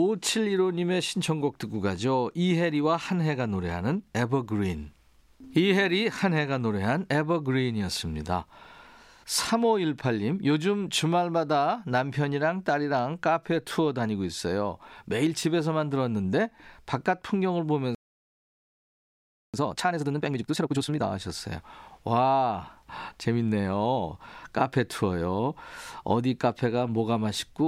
5715님의 신청곡 듣고 가죠. 이혜리와 한혜가 노래하는 에버그린. 이혜리 한혜가 노래한 에버그린이었습니다. 3518님, 요즘 주말마다 남편이랑 딸이랑 카페 투어 다니고 있어요. 매일 집에서만 들었는데, 바깥 풍경을 보면서 차 안에서 듣는 백뮤직도 새롭고 좋습니다. 하셨어요. 와, 재밌네요. 카페 투어요. 어디 카페가 뭐가 맛있고,